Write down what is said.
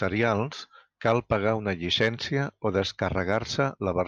empresarials cal pagar una llicència o descarregar-se la